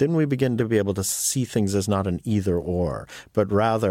then we begin to be able to see things as not an either or, but rather,